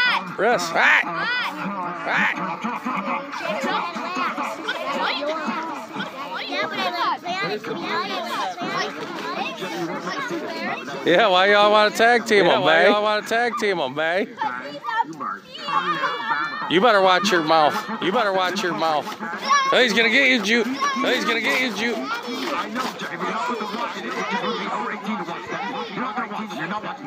it. Um, uh, Uh, uh, come on, turn off, turn off, turn off, turn off. Turn off. Yeah, why y'all want to tag team them, May? You better watch your mouth. Oh, he's gonna get you, Juke. I know, Jack. but you're not supposed to watch it, it, you're supposed to be over 18 to watch that.